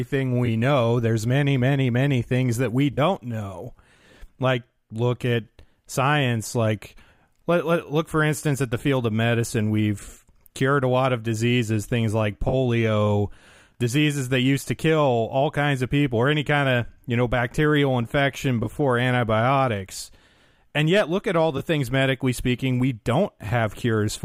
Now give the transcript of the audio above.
everything we know, there's many, many, many things that we don't know. Like, look at science like let, let, look for instance at the field of medicine we've cured a lot of diseases things like polio diseases that used to kill all kinds of people or any kind of you know bacterial infection before antibiotics and yet look at all the things medically speaking we don't have cures